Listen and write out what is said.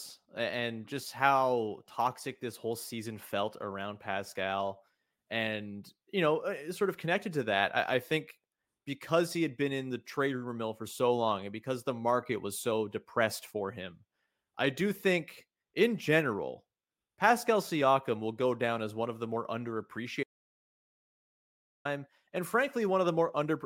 and just how toxic this whole season felt around Pascal. And, you know, uh, sort of connected to that, I, I think because he had been in the trade rumor mill for so long and because the market was so depressed for him, I do think in general, Pascal Siakam will go down as one of the more underappreciated time, and frankly, one of the more